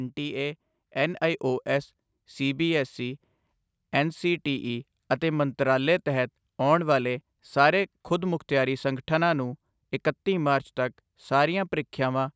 NTA, NIOS, CBSE, NCTE ਅਤੇ ਮੰਤਰਾਲੇ ਤਹਿਤ ਆਉਣ ਵਾਲੇ ਸਾਰੇ ਖ਼ੁਦਮੁਖਤਿਆਰੀ ਸੰਗਠਨਾਂ ਨੂੰ ਇਕੱਤੀ ਮਾਰਚ ਤੱਕ, ਸਾਰੀਆਂ ਪਰੀਖਿਆਵਾਂ